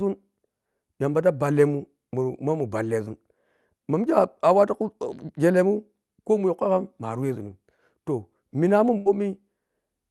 khasun yamba ta ballemun mun mamun balleʒeen mamekhe a watu gyallumun kho wunta khobanhu munari wasizuntim to minamun bomi